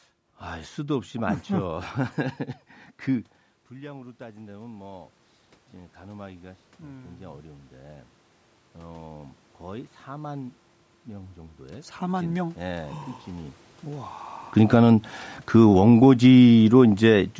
아, 수도 없이 많죠. 그 분량으로 따진다면 뭐 가늠하기가 음. 굉장히 어려운데 어, 거의 4만 명 정도의 4만 명? 예, 필진이. 그 와. 그러니까는 그 원고지로 이제